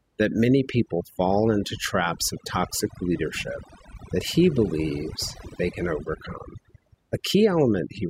that many people fall into traps of toxic leadership that he believes they can overcome. A key element, he